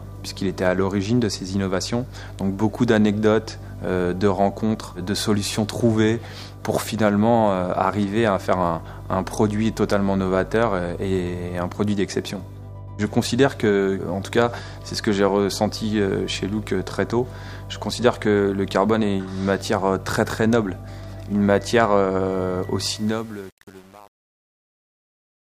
puisqu'il était à l'origine de ces innovations. Donc beaucoup d'anecdotes, de rencontres, de solutions trouvées pour finalement arriver à faire un, produit totalement novateur et un produit d'exception. Je considère que, en tout cas, c'est ce que j'ai ressenti euh, chez Look euh, très tôt, je considère que le carbone est une matière euh, très très noble, une matière aussi noble que le marbre par exemple.